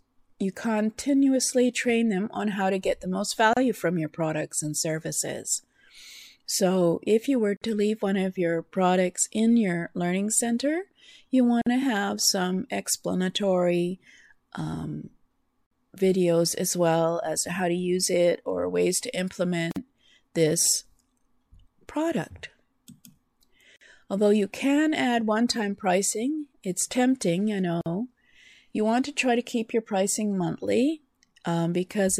you continuously train them on how to get the most value from your products and services. So, if you were to leave one of your products in your learning center, you want to have some explanatory um, videos as well as to how to use it or ways to implement this product. Although you can add one time pricing, it's tempting, I know. You want to try to keep your pricing monthly um, because